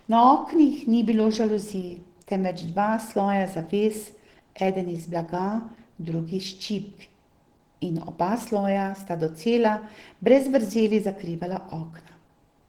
Na oknih ni bilo žaluzij, temveč dva sloja zaves, eden iz blaga, drugi iz čipk, in oba sloja sta docela, brez vrzeli zakrivala okna.